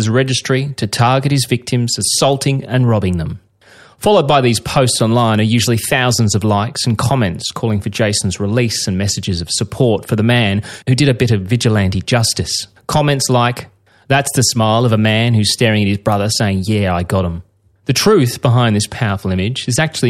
registry to target his victims, assaulting and robbing them. Followed by these posts online are usually thousands of likes and comments calling for Jason's release and messages of support for the man who did a bit of vigilante justice. Comments like, That's the smile of a man who's staring at his brother saying, Yeah, I got him. The truth behind this powerful image is actually